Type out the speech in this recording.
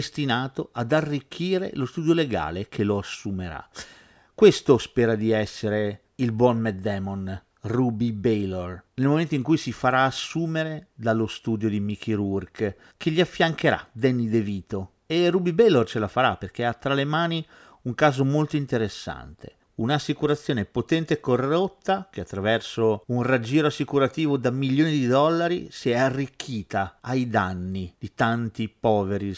destinato ad arricchire lo studio legale che lo assumerà. Questo spera di essere il buon Matt Damon Ruby Baylor, nel momento in cui si farà assumere dallo studio di Mickey Rourke, che gli affiancherà Danny DeVito. E Ruby Baylor ce la farà perché ha tra le mani un caso molto interessante. Un'assicurazione potente e corrotta che attraverso un raggiro assicurativo da milioni di dollari si è arricchita ai danni di tanti poveri